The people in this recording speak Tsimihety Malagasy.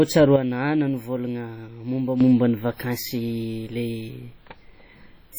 tsaroana ana nivôlana mombamomba ny vakansy le